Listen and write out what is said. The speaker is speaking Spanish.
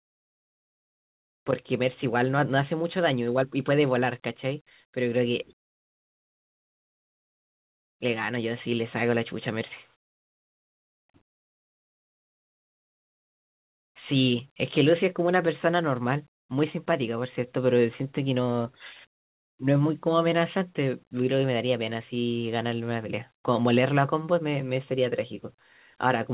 Porque Mercy igual no, no hace mucho daño, igual y puede volar, ¿cachai? Pero yo creo que le gano yo sí, le saco la chucha a Mercy. Sí, es que Lucy es como una persona normal, muy simpática, por cierto, pero siento que no, no es muy como amenazante. Yo creo que me daría pena si ganarle una pelea. Como molerla a combo me, me sería trágico. Ahora,